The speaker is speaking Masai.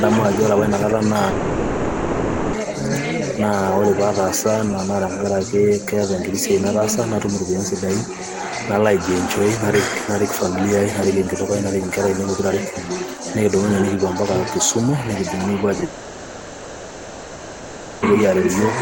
kadamu Ajo ore apa Ina kata naa naa ore pee ataasa ena naa, keeta enkiti siai nataasa natum inkuti ropiyiani sidain, nalo sijui enjoy, narik familia ai, narik enkitok ai, narik inkera ainei pokira are, nikidumunye nikupuo mpaka nikupuo aajing lake